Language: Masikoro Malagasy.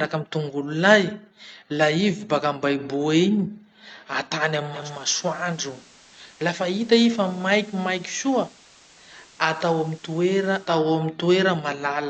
miaraky amy tongolo lay. La i baka amy baibo iny, atany amy masoandro. Lafa hita i fa maikimaiky soa, atao amy toera atao amy toera malalaky,